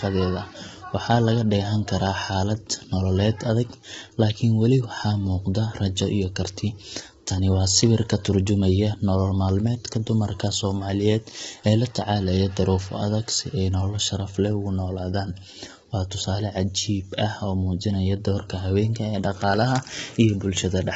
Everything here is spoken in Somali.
shaqadeeda. Waxaa laga dheehan karaa xaalad nololeed adag, laakiin weli waxaa muuqda rajo iyo karti. Tani waa sawir ka tarjumaya nolol maalmeedka dumarka Soomaaliyeed ee la tacaalaya duruufo adag si ay nolol sharaf leh ugu noolaadaan. Waa tusaale cajiib ah oo muujinaya doorka haweenka ee dhaqaalaha iyo bulshada